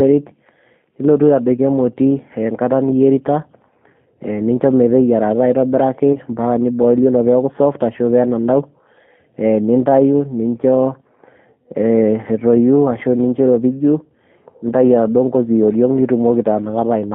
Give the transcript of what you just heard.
terit. nilotu aitadoiki emoti enkata niyierita. nincho metyeiarata aitobiraki. mpaka ni boil ore pee eku soft nintayu, nincho etoyu, ashu nincho iropiju, nintayu enaduoo ngozi yioriong',nitumoki taa inakata ainasa.